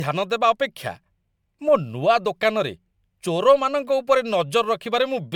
ଧ୍ୟାନ ଦେବା ଅପେକ୍ଷା, ମୋ ନୂଆ ଦୋକାନରେ, ଚୋରମାନଙ୍କ ଉପରେ ନଜର ରଖିବାରେ ମୁଁ